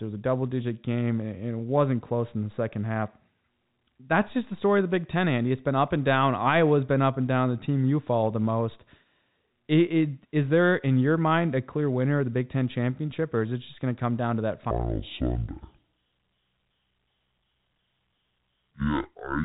It was a double digit game, and it wasn't close in the second half. That's just the story of the Big Ten, Andy. It's been up and down. Iowa's been up and down, the team you follow the most. It, it, is there, in your mind, a clear winner of the Big Ten championship, or is it just going to come down to that final Sunday? Yeah, I